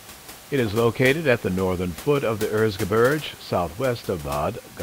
It is located at the northern foot of the Erzgebirge, southwest of Bad